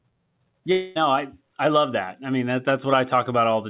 Yeah, no, I I love that. I mean that that's what I talk about all the